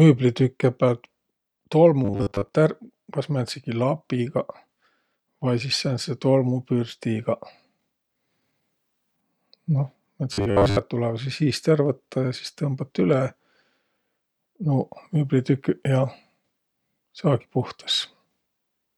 Müüblitükke päält tolmu võtar ärq kas määntsegi lapigaq vai sis sääntse tolmupürstigaq. Noh, määntsegi as'aq tulõvaq sis iist ärq võttaq ja sis tõmbat üle nuuq müüblitüküq ja saagi puhtas.